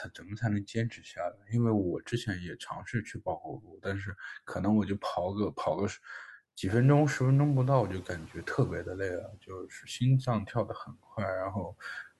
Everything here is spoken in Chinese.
怎么才能坚持下来？因为我之前也尝试去跑过步，但是可能我就跑个跑个十几分钟、十分钟不到，我就感觉特别的累了，就是心脏跳得很快，然后